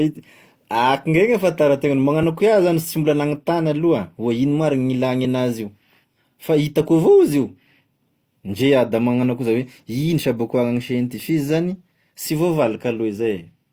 ty, akone no ahafantarantena, gny magnano akone iaho sy mbola nanotany aloha hoe ino marigny gn'ilagny an'azy io, fa hitako avao izy io, ndre iaho da magnano akoa zaho hoe ino sha ba koa hisiagn'ity, f'izy zany sy voavaliko aloha izy zay e,